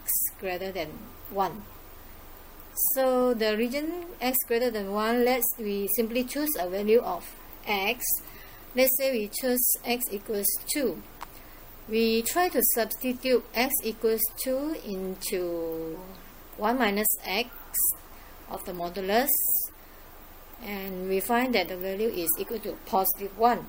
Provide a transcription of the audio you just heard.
x greater than 1 so the region x greater than 1 let's we simply choose a value of x let's say we choose x equals 2 we try to substitute x equals 2 into 1 minus x of the modulus and we find that the value is equal to positive 1.